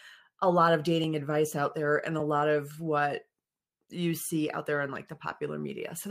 a lot of dating advice out there and a lot of what you see out there in like the popular media. So